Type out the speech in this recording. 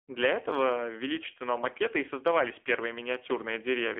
Для этого величественного макета и создавались первые миниатюрные деревья,